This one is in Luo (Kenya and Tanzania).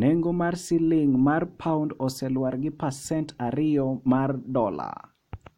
Nego mar siling' mar pound oseluar gi pasent ariyo mar dola